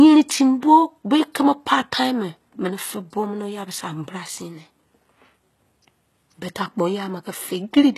yerin-ti mi bo tce me pa-timeme, me, fai bu gha mene ya sa bra sin-ne, but ah po-ya ke fa egiri